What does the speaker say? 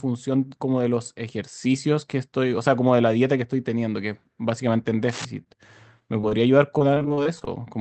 función como de los ejercicios que estoy, o sea, como de la dieta que estoy teniendo, que básicamente en déficit. ¿Me podría ayudar con algo de eso?